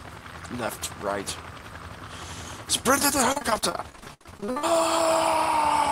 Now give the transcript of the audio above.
Left, right. Sprint at the helicopter! Roar! I